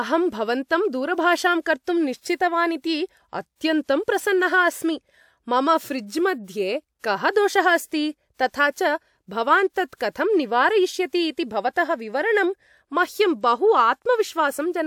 अहं भवन्तं दूरभाषां कर्तुं निश्चितवान् इति अत्यन्तं प्रसन्नः अस्मि, मम फ्रिज् मध्ये कः दोषः अस्ति, तथा च भवान् तत् कथं निवारयिष्यति इति भवतः विवरणं मह्यं बहु आत्मविश्वासं